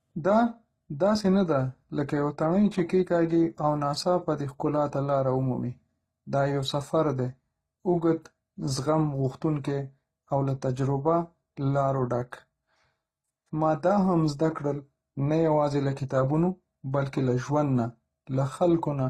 دا داسې نه دی لکه یو تڼۍ چې کیکاږې او ناڅاپه دې ښکلا ته لار ومومي. دا یو سفر دی — اوږد، زغم‌غوښتونکی، او له تجربه‌لارو ډک. ما هم دا زده کړل، نه یوازې له کتابونو، بلکې له ژوند نه، له خلکو نه،